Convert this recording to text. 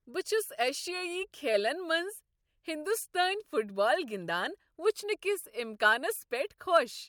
بہٕ چھس ایشیٲیی کھیلن منٛز ہندوستٲنۍ فٹ بال گنٛدان وٕچھنہٕ کس امکانس پٮ۪ٹھ خۄش ۔